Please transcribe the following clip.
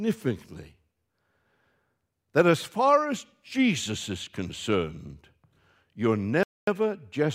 significantly that as far as Jesus is concerned, you're never just